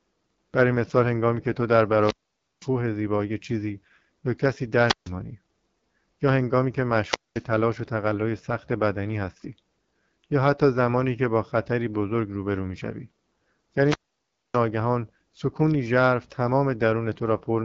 برای مثال هنگامی که تو در برابر شکوه زیبایی چیزی یا کسی در میمانی یا هنگامی که مشغول تلاش و تقلای سخت بدنی هستی یا حتی زمانی که با خطری بزرگ روبرو میشوی در ناگهان سکونی ژرف تمام درون تو را پر